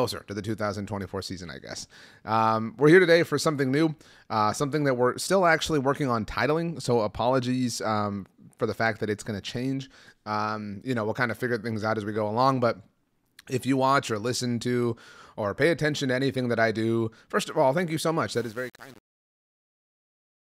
closer to the 2024 season, I guess. Um, we're here today for something new, uh, something that we're still actually working on titling. So apologies um, for the fact that it's going to change. Um, you know, we'll kind of figure things out as we go along, but if you watch or listen to or pay attention to anything that I do. First of all, thank you so much. That is very kind of you. Uh, but second of all,